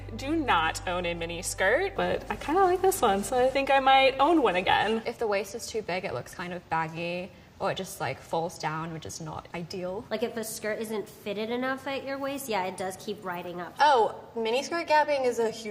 do not own a mini skirt, but I kind of like this one, so I think I might own one again. If the waist is too big, it looks kind of baggy or it just like falls down, which is not ideal. Like if a skirt isn't fitted enough at your waist, yeah, it does keep riding up. Oh, mini skirt gapping is a huge